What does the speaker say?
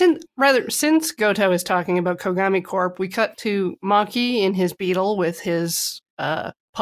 since rather since Goto is talking about Kogami Corp, we cut to Maki in his beetle with his uh,